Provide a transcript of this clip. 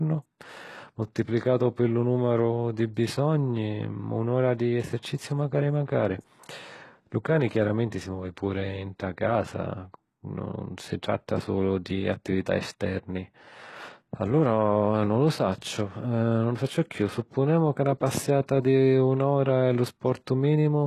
multiplicatu pi lu nùmeru di bisogni... Un'ura di eserciziu macari macari... lu cani chiaramenti si movi puru nt casa. Nun si tratta sulu di attività esterni. Allura non lu sacciu chiù, supponemu ca na passiata di un'ura è lo sporti minimu,